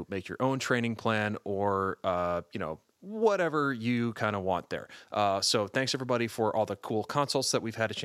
make your own training plan or, uh, you know, whatever you kind of want there. Uh, so thanks everybody for all the cool consults that we've had a